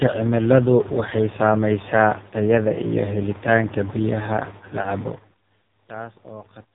cimiladu waxay saamaysaa tayada iyo helitaanka biyaha la cabbo, taas oo khatar